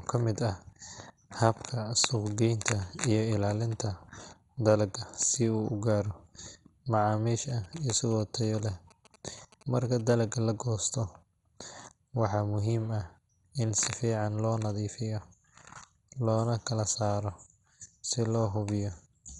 ka mid ah habka suuqgeynta iyo ilaalinta dalagga si uu u gaaro macaamiisha isagoo tayo leh. Marka dalagga la goosto, waxaa muhiim ah in si fiican loo nadiifiyo loona kala saaro si loo hubiyo